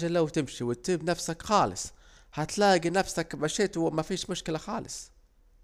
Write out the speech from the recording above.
امشي وسيب نفسك خالص، هتلاجي نفسك مشيت ومفيش مشكلة خالص